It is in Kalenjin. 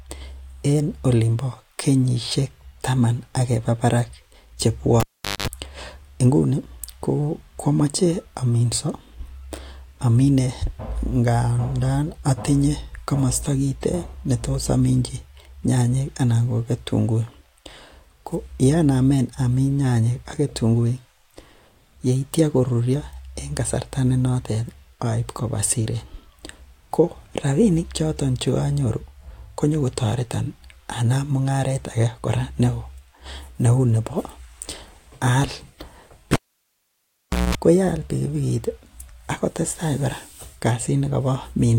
en olonbo kenyisiek taman akeba barak inguni ko komache aminao imbar. Atinye kamasto kiten netos aminchi anan ko ketunguik ko yeanamen Amin nyanyek ak ketunguik ih yeitia korurio en kasarta ne noton ih akaib kab Siret ko rabinik choton cheganyoru konyogo tareton anam mung'aret age neo neuu nebo aal Koyaal bikibikot ih akotesetai kora kasit nikabo